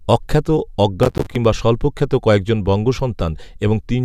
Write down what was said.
অখ্যাত অজ্ঞাত কিংবা স্বল্পখ্যাত কয়েকজন বঙ্গসন্তান এবং